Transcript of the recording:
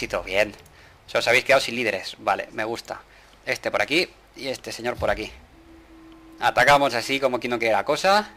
Éxito, bien O os habéis quedado sin líderes, vale, me gusta Este por aquí y este señor por aquí Atacamos así como quien no quiere la cosa